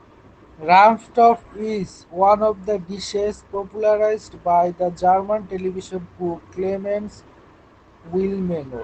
Rumtopf is one of the dishes popularised by the German television cook Clemens Wilmenrod.